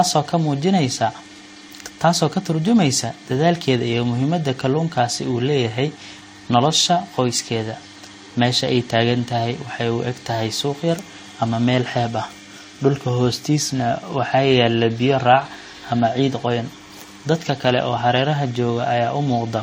taasoo ka tarjumeysa dedaalkeeda iyo muhiimadda kalluunkaasi u leeyahay nolosha qoyskeeda. Meesha ay taagan tahay waxay u egtahay suuq yar ama meel xeeb ah, dhulka hoostiisana waxaa yaalla biyo raac ama ciid qoyan. Dad kale oo hareeraha jooga ayaa u muuqda